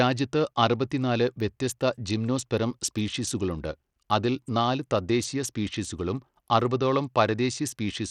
രാജ്യത്ത് അറുപത്തിനാല് വ്യത്യസ്ത ജിംനോസ്പെറം സ്പീഷീസുകളുണ്ട്, അതിൽ നാല് തദ്ദേശീയ സ്പീഷീസുകളും അറുപതോളം പരദേശി സ്പീഷീസുകളും